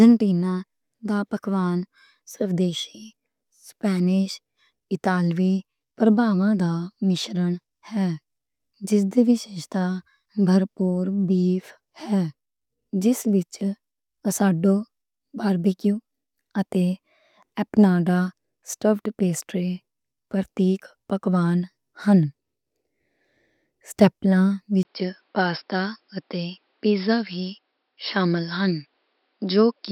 ارجنٹینا دا پکوان سپینش، اٹالوی پربھاواں دا مِشرن ہے۔ جس دی وِشیشتا وِچ آسادو باربیکیو اتے ایمپانادا سٹفڈ پیسٹری پاپولر ڈِش ہے۔ اسٹَیپلاں وِچ پاسٹا اتے پیزاں ہی شامل ہن۔ جو کہ